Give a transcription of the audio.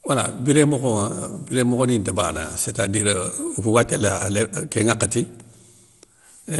Wala biré mokhonŋa, biré mokho ni nta bana sé ta dire okou ga tél alé kén nŋwakhati,